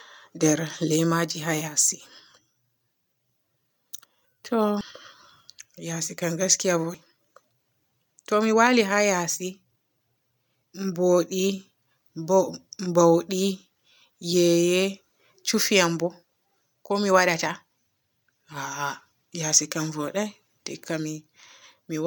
nder lemaji haa yaasi. To yaasi kam gaskiya vooday. To mi waali haa yaasi boodi, bau-baudi, yeye, cuufi am bo, ko mi waadata? Aa yaasi kam vooday dikka mi